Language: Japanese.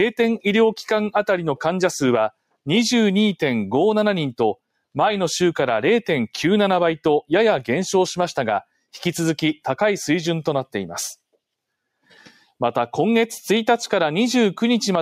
定点医療機関あたりの患者数は22.57人と前の週から0.97倍とやや減少しましたが引き続き高い水準となっていますまた今月1日から29日ま